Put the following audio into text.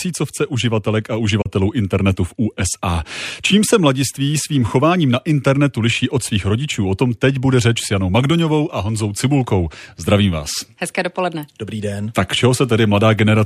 tisícovce uživatelek a uživatelů internetu v USA. Čím se mladiství svým chováním na internetu liší od svých rodičů, o tom teď bude řeč s Janou Magdoňovou a Honzou Cibulkou. Zdravím vás. Hezké dopoledne. Dobrý den. Tak čeho se tedy mladá generace